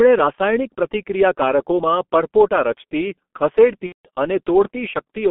રાસાયણિક પ્રતિક્રિયાકારકોમાં પરપોટા રચતી, ખસેડતી અને તોડતી શક્તિઓની